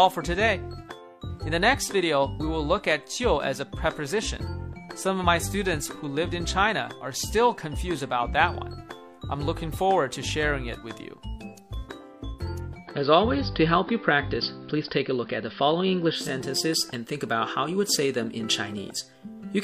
for today. In the next video, we will look at jiu as a preposition. Some of my students who lived in China are still confused about that one. I'm looking forward to sharing it with you. As always, to help you practice, please take a look at the following English sentences and think about how you would say them in Chinese. You